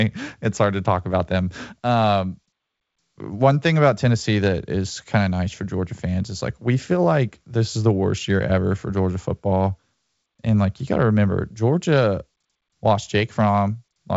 They, it's hard to talk about them. Um, one thing about Tennessee that is kind of nice for Georgia fans is like we feel like this is the worst year ever for Georgia football. And like you got to remember, Georgia lost Jake Fromm,